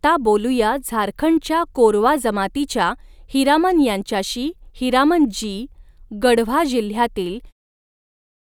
आता बोलूया झारखंडच्या कोरवा जमातीच्या हीरामन यांच्याशी हीरामन जी, गढ़वा जिल्ह्यातील सिंजो गावात